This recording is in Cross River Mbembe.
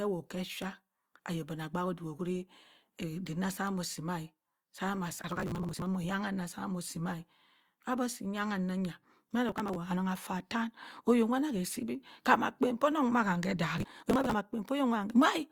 ewok keh effia ayok buno agbaak udik ukwuni idik nah sambo usi mah sam- ah atagha ayok mamah muh usi mah iyangha nah cha muh usi ma abah asi nyangh nu nwa aneng afah atan oyok wuna keh esibi kah akpen poh onung nwa heh hi idanghe ayok boh obeh akpen poh hinhi idaghe mma